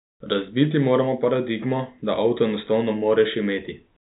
Razbiti moramo paradigmo, da avto enostavno moreš imeti.